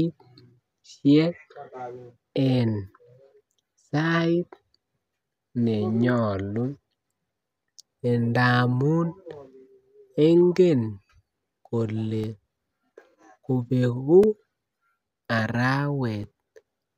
kasisiek eng sait nenyolu indamun ingen kole kobegu arawet